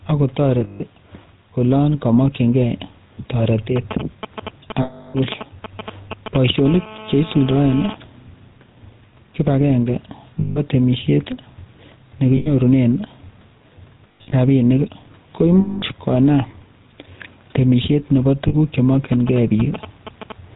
ako toreti olon kamokchingei toretet tugul boishonik cheisuldoen kipagenge temishet nekinyorunen rabinik ko imuuch konam temishet nebo tukuk chemokchingei biik